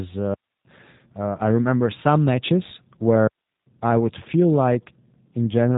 uh, uh, I remember some matches where I would feel like, in general,